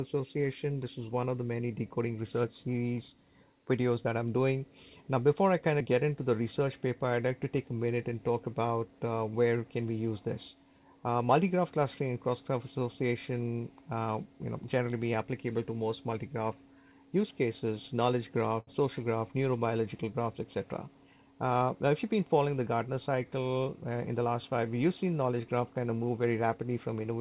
association. This is one of the many decoding research series videos that I'm doing. Now, before I kind of get into the research paper, I'd like to take a minute and talk about uh, where can we use this. Uh, multigraph clustering and cross-graph association, uh, you know, generally be applicable to most multigraph use cases, knowledge graph, social graph, neurobiological graphs, etc. Uh, now, if you've been following the Gartner cycle uh, in the last five, you've seen Knowledge Graph kind of move very rapidly from